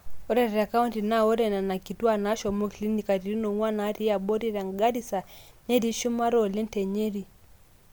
ore tecounty naa ore nena kitwaak naashomo clinic katitin ong'wan netii abori te garisa netii shumata oleng te nyeri